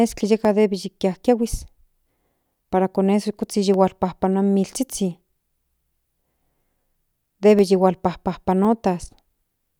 meskli debe yi kiajkiahuis para con es kuzhhin yi pajpalua in milzhizhin debe yihuapajpajpanotlas